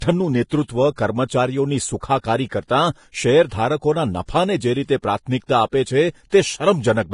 નેતૃત્વ કર્મચારીઓની સુખાકારી કરતાં શેરધારકોના નફાને જે રીતે પ્રાથમિકતા આપે છે, તે શરમજનક